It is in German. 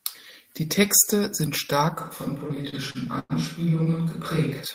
Die Texte sind stark von politischen Anspielungen geprägt.